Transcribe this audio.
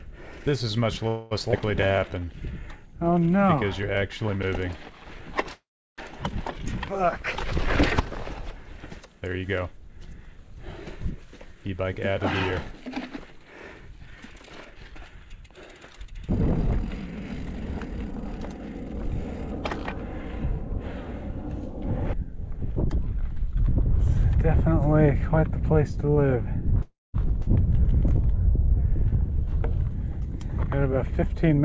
This is much less likely to happen. Oh no. Because you're actually moving. Fuck. There you go. E-bike out of the year. definitely quite the place to live. Got about 15